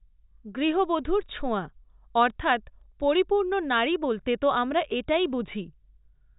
গূহবধূর ছোঁয়া অর্থাত্ পরিপূর্ণ নারী বলতে তো আমরা এটাই বুঝি